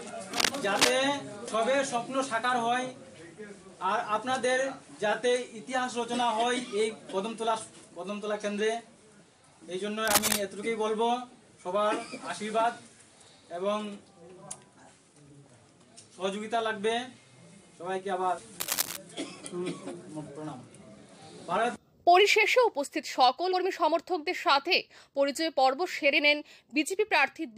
যাতে সবে স্বপ্ন সাকার হয় আর আপনাদের যাতে ইতিহাস রচনা হয় এই কদমতলা কদমতলা কেন্দ্রে এই জন্য আমি এতটুকুই বলবো সবার আশীর্বাদ এবং সহযোগিতা লাগবে সবাইকে আবার পরিশেষে উপস্থিত সকল কর্মী সমর্থকদের সাথে পরিচয় পর্ব সেরে নেন বিজেপি প্রার্থী